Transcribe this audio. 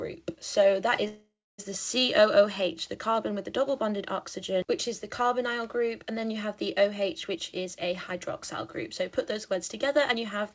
group. So that is the COOH, the carbon with the double bonded oxygen, which is the carbonyl group, and then you have the OH, which is a hydroxyl group. So put those words together and you have